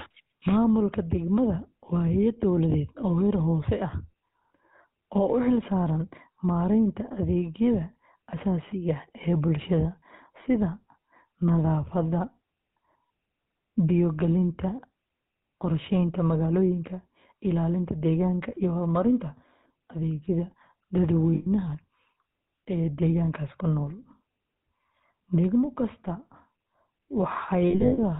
Maamulka degmada waa hay’ad dowladeed oo heer hoose ah, oo u xil saaran maareynta adeegyada aasaasiga ah ee bulshada, sida nadaafadda, biyo gelinta, qorsheynta magaalooyinka, ilaalinta deegaanka, iyo horumarinta adeegyada dadweynaha ee deegaankaas ku nool. Degmo kastaa waxay leedahay